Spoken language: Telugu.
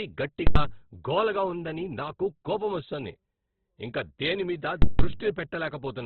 గట్టిగా, గోలగా ఉందని నాకు కోపమొస్తోంది. ఇంక దేని మీదా దృష్టి పెట్టలేకపోతున్నా.